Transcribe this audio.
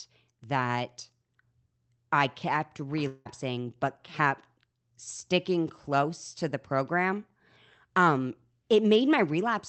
that I kept relapsing but kept sticking close to the program, um, it made my relapses